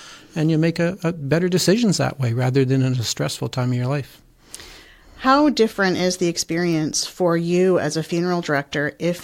and you make a, a better decisions that way rather than in a stressful time of your life. How different is the experience for you as a funeral director if